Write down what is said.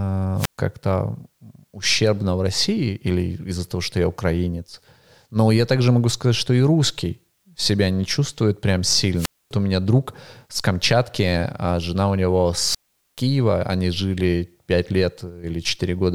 э, как-то ущербно в России или из-за того, что я украинец. Но я также могу сказать, что и русский себя не чувствует прям сильно. у меня друг с Камчатки, а жена у него Киева, они жили 5 лет или 4 года